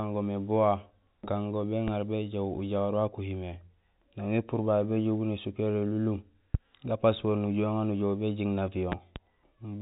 go mé bu wa; gukakaan go béŋa béjoow ujahoor wa kuhimé nang épuur babé béjoow bu nésuk yara élunlum ga passeport nujuhé uŋa nujoow béjing navionimbi